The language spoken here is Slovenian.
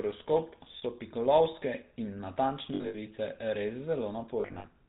horoskop, so pikolovske in natančne device res zelo naporne.